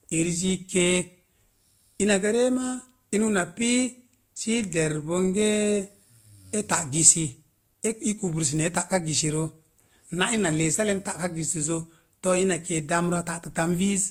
erizi i keek, inagə ree maa in ura pii sə i der bongee, e ta gisi. E i kusrəsnəsnee ta'ka gisiro, na ina leesalen ta'ka gisissə to, ina kee dambdə á ta'təktan viiz.